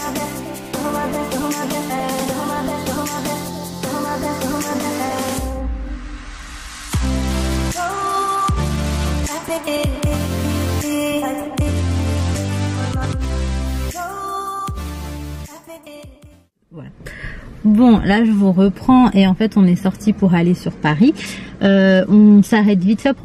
là je vous reprends et en fait on est sorti pour aller sur Paris. Euh, on s'arrête vite fait, prendre